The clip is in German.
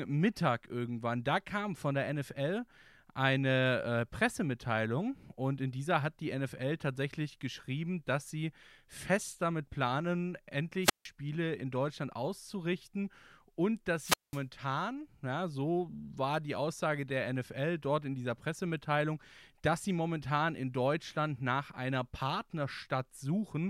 Mittag irgendwann, da kam von der NFL eine äh, Pressemitteilung und in dieser hat die NFL tatsächlich geschrieben, dass sie fest damit planen, endlich Spiele in Deutschland auszurichten und dass momentan, ja, so war die Aussage der NFL dort in dieser Pressemitteilung, dass sie momentan in Deutschland nach einer Partnerstadt suchen,